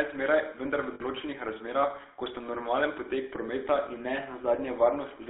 zmeraj, vendar v določenih razmerah, ko sta normalen potek prometa in ne nazadnje varnost